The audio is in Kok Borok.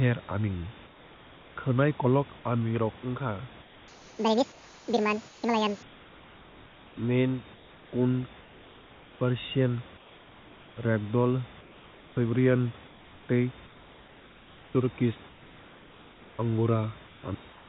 aaming. Khwnai kolok aaming rok wngkha balinese birman himalayan maine coon persian ragdoll siberian tei turkish angora aaming.